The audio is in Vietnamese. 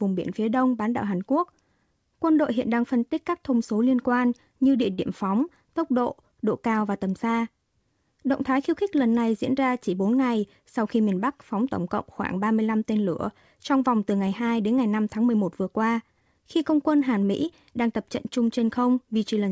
vùng biển phía đông bán đảo Hàn Quốc. Quân đội hiện đang phân tích các thông số liên quan như địa điểm phóng, tốc độ, độ cao và tầm xa. Động thái khiêu khích lần này diễn ra chỉ 4 ngày sau khi miền Bắc phóng tổng cộng khoảng 35 tên lửa trong vòng từ ngày 2 đến ngày 5 tháng 11 vừa qua – khi không quân Hàn Mỹ đang tập trận chung trên không Vigilant